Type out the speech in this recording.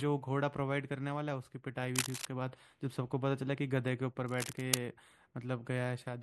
जो घोड़ा प्रोवाइड करने वाला है उसकी पिटाई हुई थी उसके बाद जब सबको पता चला कि गधे के ऊपर बैठ के मतलब गया है शादी